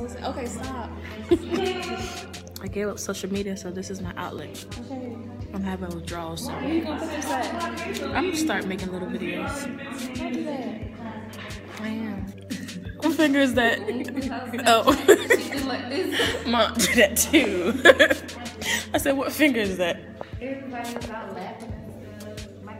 posting. Okay, stop. I gave up social media, so this is my outlet. Okay. I'm having withdrawals. So I'm gonna start making little videos. I am. What finger is that? oh. Mom, do that too. I said, what finger is that? Everybody out laughing. My